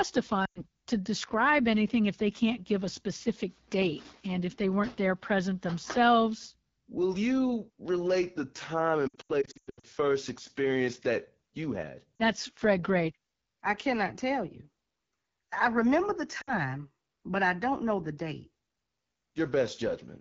testifying to describe anything if they can't give a specific date and if they weren't there present themselves Will you relate the time and place of your first experience that you had? That's Fred Gray. I cannot tell you. I remember the time, but I don't know the date. Your best judgment.